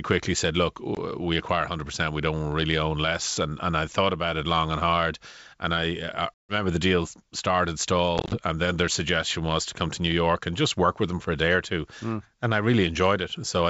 quickly said, "Look, we acquire 100%. We don't really own less." And and I thought about it long and hard, and I remember the deal started stalled, and then their suggestion was to come to New York and just work with them for a day or two, mm. and I really enjoyed it. So I